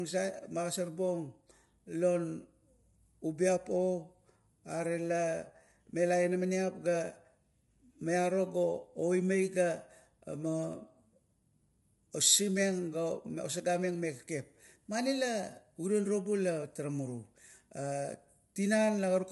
nasit, ba magosor buong non ubiapo, are la mela inamaniap ga osagameng me kekep. Muana la ure nirobu latara muru etinan la karuka